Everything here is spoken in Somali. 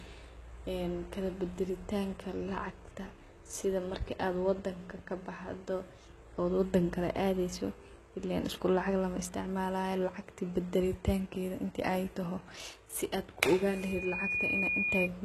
een kalabadalitanka lacagta sidhi marki ad wadanka kabaxdho ad wadan kale adeyso , ilen iskulacag